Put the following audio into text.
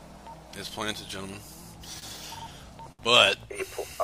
It's planted, gentlemen. But. You,